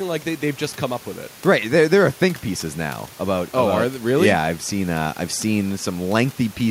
like they they've just come up with it. Right. There there are think pieces now about Oh, about- are really? Yeah, I've seen uh I've seen some lengthy